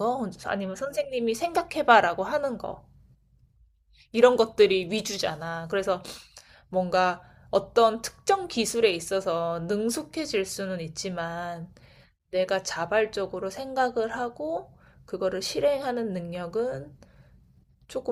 거 아니면 선생님이 생각해봐라고 하는 거 이런 것들이 위주잖아. 그래서 뭔가 어떤 특정 기술에 있어서 능숙해질 수는 있지만 내가 자발적으로 생각을 하고 그거를 실행하는 능력은 조금